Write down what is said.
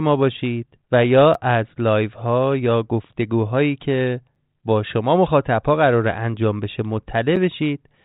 ما باشید و یا از لایو ها یا گفتگوهایی که با شما مخاطب قرار انجام بشه مطلع بشید